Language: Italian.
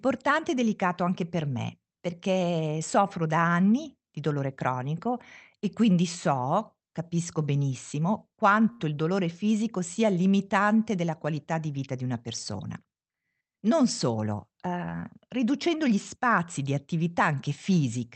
importante e delicato anche per me, perché soffro da anni di dolore cronico e quindi so, capisco benissimo, quanto il dolore fisico sia limitante della qualità di vita di una persona. Non solo, eh, riducendo gli spazi di attività anche fisica,